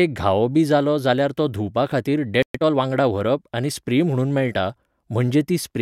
घावो बी जालो जाल्यार तो धुंवपा खातीर डॅटोल वांगडा व्हरप आनी स्प्रे म्हणून मेळटा, म्हणजे ती स्प्रे